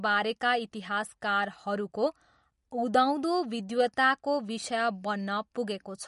इतिहासकारहरूको उदाउँदो विद्वताको विषय बन्न पुगेको